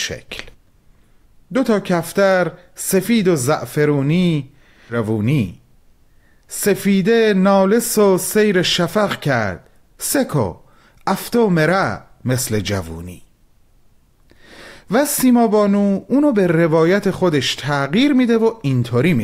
شکل دو تا کفتر سفید و زعفرونی شیروونی سفیده نالس و سیر شفق کرد سکو افتو مره مثل جوونی و سیما بانو اونو به روایت خودش تغییر میده و اینطوری